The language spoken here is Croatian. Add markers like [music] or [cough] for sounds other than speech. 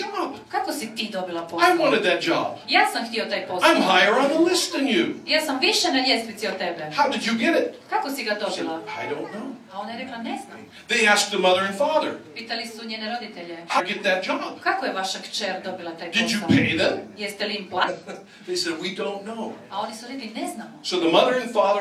job? Kako si ti dobila posao? I wanted that job. Ja sam htio taj posao. I'm higher on the list than you. Ja sam više na ljestvici od tebe. How did you get it? Kako si ga dobila? I don't know. A ona je rekla ne znam. They asked the mother and father. Pitali su njene roditelje. How get that job? Kako je vaša kćer dobila taj posao? Did you pay them? Jeste li im platili? [laughs] They said we don't know. A oni su rekli ne znamo. So the mother and father